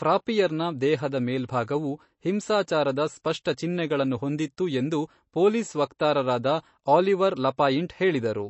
ಫ್ರಾಪ್ಪಿಯರ್ನ ದೇಹದ ಮೇಲ್ಭಾಗವು "ಹಿಂಸಾಚಾರದ ಸ್ಪಷ್ಟ ಚಿಹ್ನೆಗಳನ್ನು" ಹೊಂದಿತ್ತು ಎಂದು ಪೊಲೀಸ್ ವಕ್ತಾರರಾದ ಆಲಿವರ್ ಲಪಾಯಿಂಟ್ ಹೇಳಿದರು.